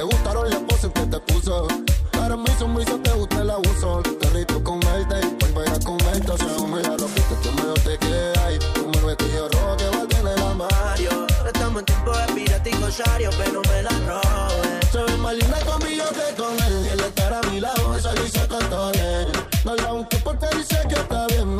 gustaron las poses que te puso. Para mí sumiso te gusta el abuso. Te rico con verte y vuelvo a ir a me mira lo que tú me te quedé Y tú me vestido rojo que va a tener a Mario. Estamos en tiempo de pirata y pero me la robe. Se ve más linda conmigo que con él. Y el estar a mi lado, eso dice hice con No le No la porque dice que está bien.